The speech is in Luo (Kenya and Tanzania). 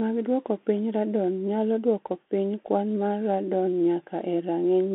mag dwoko piny radon nyalo dwoko piny kwan mar radon nyaka e rang�iny